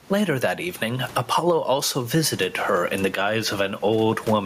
Later that evening Apollo also visited her in the guise of an old woman.